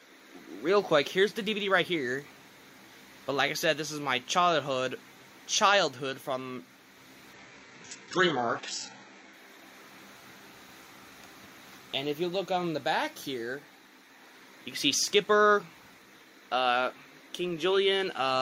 real quick, here's the DVD right here. But like I said, this is my childhood, childhood from DreamWorks. And if you look on the back here, you can see Skipper, uh, King Julien, uh,